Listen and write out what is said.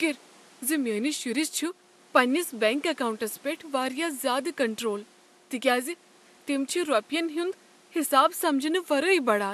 ز میٛٲنس شرس چھ پننس بنٛک اکاونٹس پیٹھ واریاہ زیٛادٕ کنٹرول، تکیاز تم چھ رۄپین ہنٛد حساب سمجنہٕ ورٲے بڑان۔